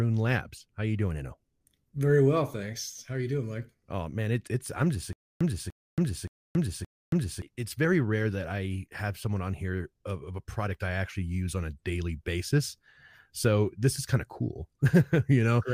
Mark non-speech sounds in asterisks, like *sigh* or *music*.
Roon Labs. How you doing, Enno? Very well, thanks. How are you doing, Mike? Oh man, it, it's I'm just it's very rare that I have someone on here of, of a product I actually use on a daily basis. So this is kind of cool, *laughs* you know.